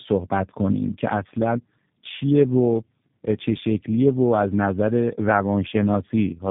صحبت کنیم که اصلا چیه و چه شکلیه و از نظر روانشناسی